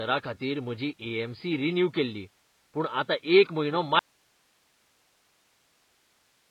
खातीर म्हजी AMC. Renew केल्ली, पूण आतां एक म्हयनो मायज